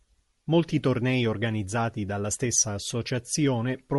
Molti tornei organizzati dalla stessa associazione,